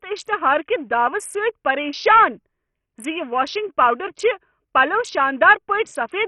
اشتہار کہ دعوٕ سۭتۍ پریشان ز یِہ واشنگ پاوڈر چھ پلو شاندار پٲٹھۍ سفید